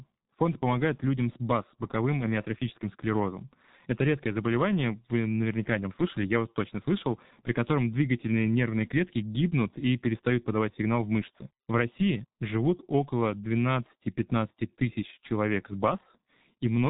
Фонд помогает людям с БАС, боковым амиотрофическим склерозом. Это редкое заболевание, вы наверняка о нем слышали, я вот точно слышал, при котором двигательные нервные клетки гибнут и перестают подавать сигнал в мышцы. В России живут около 12-15 тысяч человек с БАС, и